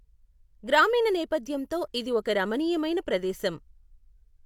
గ్రామీణ నేపథ్యంతో ఇది ఒక రమణీయమైన ప్రదేశం.